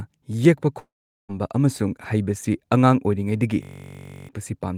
ꯌꯦꯛꯄ ꯄꯥꯝꯕ ꯑꯃꯁꯨꯡ ꯍꯩꯕꯁꯤ ꯑꯉꯥꯡ ꯑꯣꯏꯔꯤꯉꯩꯗꯒꯤ ꯌꯦꯛꯄꯁꯤ